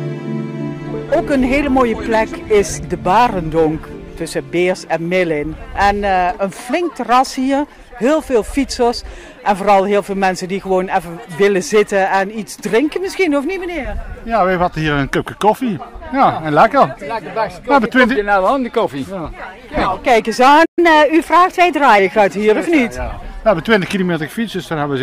hele mooie plek is de Barendonk tussen Beers en Millin. En eh, een flink terras hier, heel veel fietsers en vooral heel veel mensen die gewoon even willen zitten en iets drinken misschien, of niet meneer? Ja, we hadden hier een kopje koffie. Ja, en lekker. Lekker best. We hebben 20 de koffie. Nou, kijk eens aan, eh, u vraagt wij draaien gaat hier of niet? We hebben 20 kilometer fiets, dus daar hebben we